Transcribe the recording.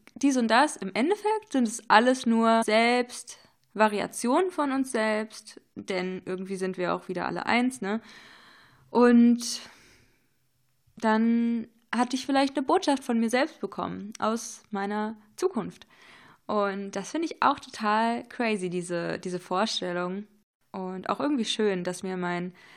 dies und das, im Endeffekt sind es alles nur selbst, Variationen von uns selbst, denn irgendwie sind wir auch wieder alle eins, ne? Und dann hatte ich vielleicht eine Botschaft von mir selbst bekommen aus meiner Zukunft. Und das finde ich auch total crazy, diese, diese Vorstellung. Und auch irgendwie schön, dass mir mein